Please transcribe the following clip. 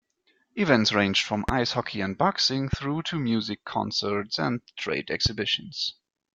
Events ranged from ice hockey and boxing through to music concerts and trade exhibitions.